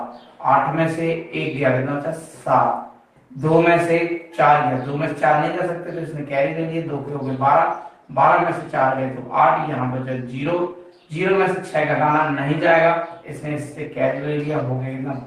आठ में से एक गया कितना बचा सात दो में से चार गया दो में से चार नहीं कर सकते तो इसने कैरी ले लिया दो के हो गए बारह बारह में से चार गए तो आठ यहाँ बचा जीरो जीरो में से छः घटाना नहीं जाएगा इसने इससे कैरी ले लिया हो गया कितना